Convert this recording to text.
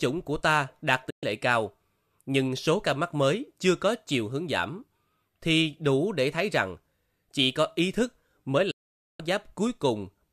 chủng của ta đạt lệ cao, nhưng số ca mắc mới chưa có chiều hướng giảm, thì đủ để thấy rằng chỉ có ý thức mới là giáp cuối cùng